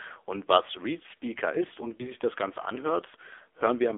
Und was ReadSpeaker ist und sich das Ganze anhört, hören wir am